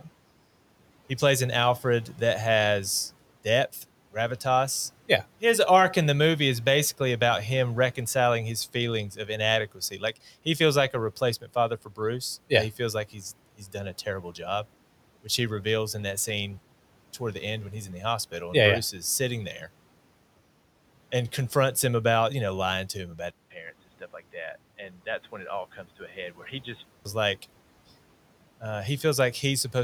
He plays an Alfred that has depth, gravitas. Yeah. His arc in the movie is basically about him reconciling his feelings of inadequacy. Like he feels like a replacement father for Bruce. Yeah. He feels like he's he's done a terrible job, which he reveals in that scene toward the end when he's in the hospital and yeah, Bruce yeah. is sitting there and confronts him about, you know, lying to him about his parents and stuff like that. And that's when it all comes to a head where he just feels like uh, he feels like he's supposed